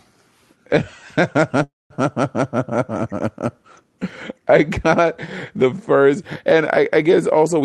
I got the first, and I, I guess also we,